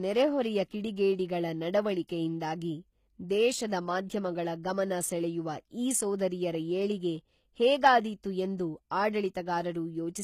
ನೆರೆಹೊರೆಯ ಕಿಡಿಗೇಡಿಗಳ ನಡವಳಿಕೆಯಿಂದಾಗಿ ದೇಶದ ಮಾಧ್ಯಮಗಳ ಗಮನ ಸೆಳೆಯುವ ಈ ಸೋದರಿಯರ ಏಳಿಗೆ ಹೇಗಾದೀತು ಎಂದು ಆಡಳಿತಗಾರರು